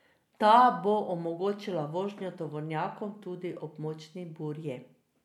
Ta bo omogočila vožnjo tovornjakom tudi ob močni burji.